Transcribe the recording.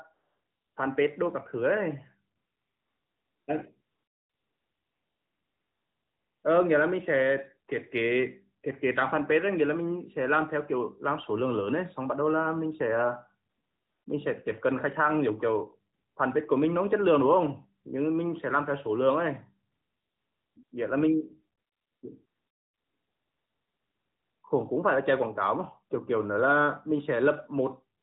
fanpage đồ các thứ ấy ờ nghĩa là mình sẽ thiết kế thiết kế trang fanpage ấy, nghĩa là mình sẽ làm theo kiểu làm số lượng lớn ấy xong bắt đầu là mình sẽ ờ, mình sẽ tiếp cận khách hàng kiểu kiểu fanpage của mình nó không chất lượng đúng không nhưng mình sẽ làm theo số lượng ấy nghĩa là mình cũng cũng phải là chạy quảng cáo mà kiểu kiểu nữa là mình sẽ lập một